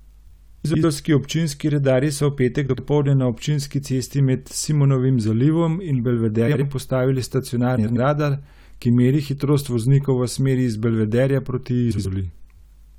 Izolski občinski redarji so v petek dopoldne na občinski cesti med Simonovim zalivom in Belvederjem postavili stacionarni radar, ki meri hitrost voznikov v smeri iz Belvederja proti Izoli.